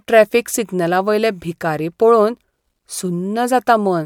Traffic सिग्नलांवयले भिकारी पळोवन सुन्न जाता मन.